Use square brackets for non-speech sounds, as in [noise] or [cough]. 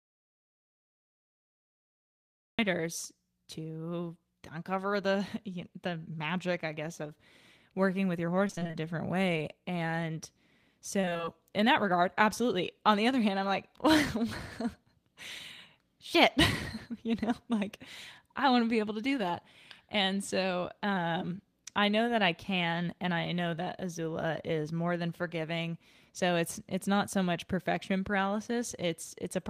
riders to uncover the [laughs] the magic, I guess, of working with your horse in a different way and so, in that regard, absolutely. On the other hand, I'm like, [laughs] shit, [laughs] you know, like I want to be able to do that. And so, um, I know that I can, and I know that Azula is more than forgiving. So it's it's not so much perfection paralysis. It's it's a